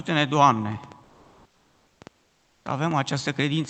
Doamne, să avem această credință